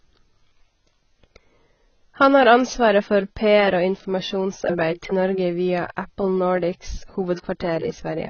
Han har ansvaret for PR- og informasjonsarbeid til Norge via Apple Nordics hovedkvarter i Sverige.